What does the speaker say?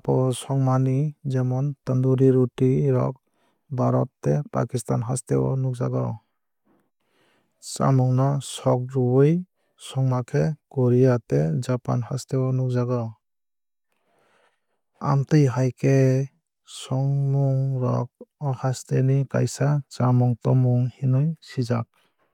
thapao songmani jemon tondori roti rok bharat tei pakistan hasteo nukjago. Chamung no sog rwui songma khe korea tei japan hasteo nukjago. Amowtui hai khe songmung rok o haste ni kaisa chamung tongmung hinwui sijka.